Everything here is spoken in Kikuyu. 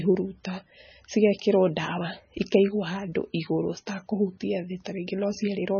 ihuruta, cigekĩrwa ndawa ikaigwa handu igũrũ itekũhutia thĩĩ tarĩngĩ nociarĩrwo